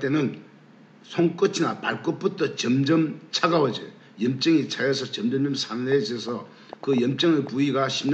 때는 손끝이나 발끝부터 점점 차가워져요. 염증이 차여서 점점점 산해져서 그 염증의 부위가 심장